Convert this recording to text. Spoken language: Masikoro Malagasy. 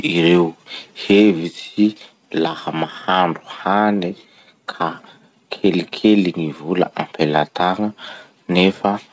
ireo hevitsy laha mahandro hany ka kelikely gny vola ampela tagna nefa